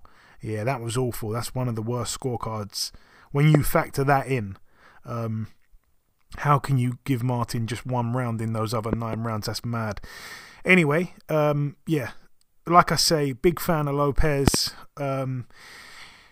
Yeah, that was awful. That's one of the worst scorecards. When you factor that in, um, how can you give Martin just one round in those other nine rounds? That's mad. Anyway, um, yeah, like I say, big fan of Lopez. Um,